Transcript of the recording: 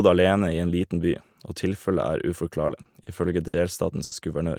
bodd alene i en liten by , og tilfellet er uforklarlig , ifølge delstatens guvernør.